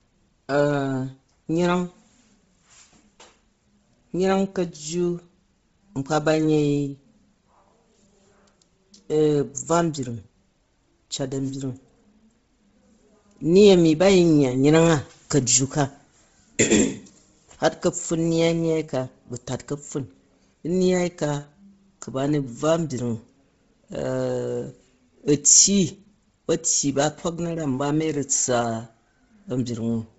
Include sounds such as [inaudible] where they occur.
[hesitation] nyreng nyeng ka̱jju, nka ba n yei bvwa a̱nbyring. Cat a̱nbgring ni a̱mi ba̱ yin nyya nyreng a̱ ka̱jju ka [hesitation] hat ka̱pffun nyai nnyai ka ba̱ tat ka̱pffun, nnyai ka, ku̱ ba nu bvwa a̱nbyring [hesitation] a̱tyyi, ba̱tyyi ba, a̱kpa̱k na̱ram, nba mi a̱ ru tssa anbyring u.